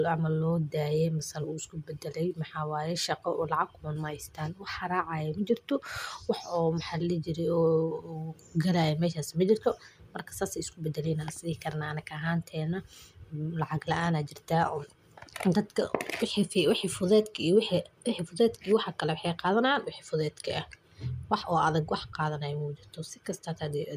loo amal loo daayee misaal uus ku beddelay maxaa waayo shaqo lacag koon may istaan wax xarace ay muujin doonto wax oo maxalligii jiray uu garay may hasti mid jirto marka sastay isku beddelina sidii karnaan ahaanteena lacag la'aana jirta. Gadka wixii fi wixii fudeydkiisa wixii wixii fudeydkiisa waxaa kale wixii qaadanaan wixii fudeydke ah. Wax oo adag wax qaadanay muujinato si kasta